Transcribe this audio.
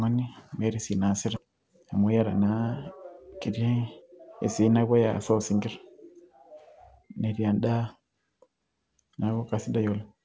oltung'ani meeta esiai naasita amu iyata naa ketii esiai napuoi apuo ayau isinkirr netii endaa neeku kasidai oleng.